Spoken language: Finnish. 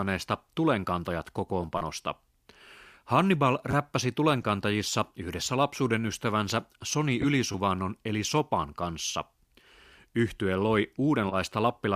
tulenkantajat kokoonpanosta. Hannibal räppäsi tulenkantajissa yhdessä lapsuuden ystävänsä Soni Ylisuvannon eli Sopan kanssa. Yhtye loi uudenlaista lappilaista